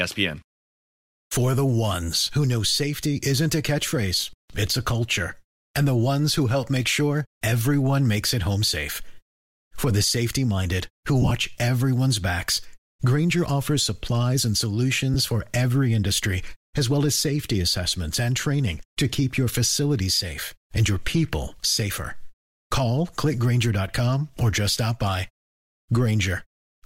ESPN. For the ones who know safety isn't a catchphrase, it's a culture, and the ones who help make sure everyone makes it home safe. For the safety minded who watch everyone's backs, Grainger offers supplies and solutions for every industry, as well as safety assessments and training to keep your facility safe and your people safer. Call clickgrainger.com or just stop by. Grainger